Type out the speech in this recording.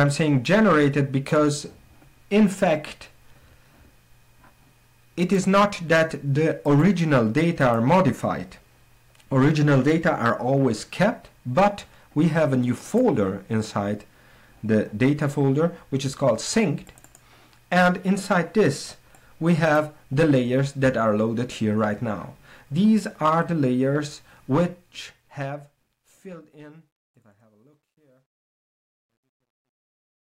I'm saying generated because in fact it is not that the original data are modified. Original data are always kept, but we have a new folder inside the data folder which is called synced and inside this we have the layers that are loaded here right now these are the layers which have filled in if I have a look here as you can see